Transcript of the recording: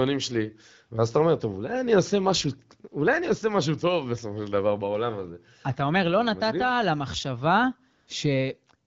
שלי, ואז אתה אומר, טוב, אולי אני אעשה משהו, אולי אני אעשה משהו טוב בסופו של דבר בעולם הזה. אתה אומר, לא נתת מדהים. למחשבה ש...